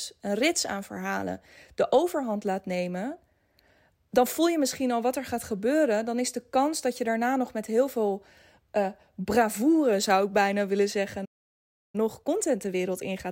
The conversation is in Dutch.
een rits aan verhalen, de overhand laat nemen, dan voel je misschien al wat er gaat gebeuren. Dan is de kans dat je daarna nog met heel veel uh, bravoure, zou ik bijna willen zeggen, nog content de wereld in gaat